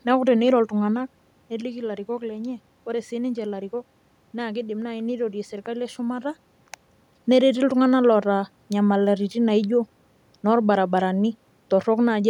neeku teniro iltungank neliki ilarikok lenye, ore ssii ninche ilarikok nakidim naji neirorie sirkali eshumata, nereti iltunganak loota inyamalitin naijo inoorbaribarani, torok naaji